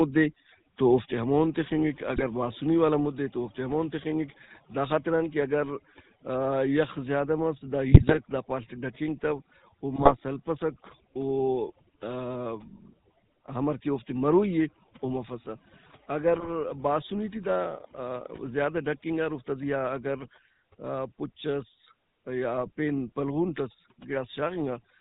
مُد اے تو اوفتے ہمون تِخنگک۔ اگر باسُنی والا مُد اے تواوفتے ہمون تخنگک۔ داخاطران کہ اگر یخ زیادہ مس دا ہِیرزک، دا پاڷت ئے ڈھکنگتو او ماس ہلپسک، او ا-ا- ہمر کہ اوفتے مروئی اے او مفسہ۔ اگر باسنی ٹی دا دھکنگاراوفتا زیا اگر پُچ ئس یا پین بلغونٹ ئس گِڑاس شاغِنگا